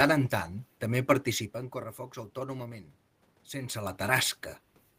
tant en tant, també participa en correfocs autònomament, sense la Tarasca.